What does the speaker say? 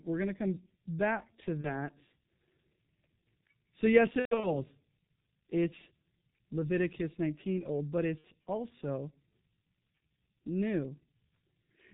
We're going to come back to that so, yes, it's old. It's Leviticus 19 old, but it's also new.